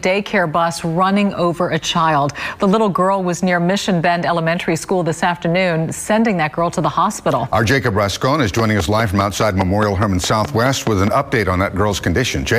daycare bus running over a child. The little girl was near Mission Bend Elementary School this afternoon, sending that girl to the hospital. Our Jacob Rascon is joining us live from outside Memorial Hermann Southwest with an update on that girl's condition.